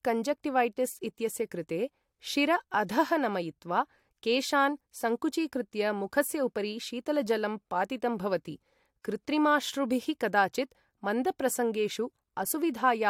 conjunctivitis इत्यस्य कृते, शिर अधः नमयित्वा केशान् सङ्कुचीकृत्य मुखस्य उपरि शीतलजलं पातितं भवति, कृत्रिमाश्रुभिः कदाचित् मन्दप्रसङ्गेषु असुविधायाः